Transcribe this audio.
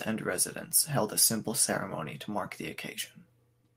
and residents held a simple ceremony to mark the occasion.